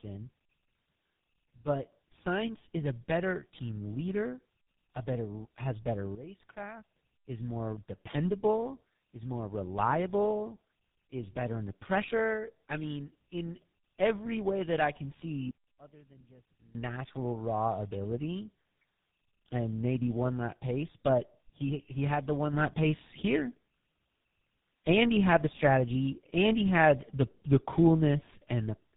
in. But Sainz is a better team leader, a better has better racecraft, is more dependable, is more reliable, is better under pressure. I mean, in every way that I can see, other than just natural raw ability and maybe one lap pace, but he he had the one lap pace here. And he had the strategy, and he had the the coolness and the